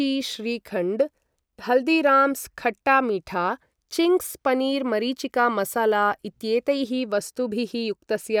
shrikhand, Haldiram's khatta meetha, Ching's paneer मरीचिका मसाला इत्येतैः वस्तुभिः युक्तस्य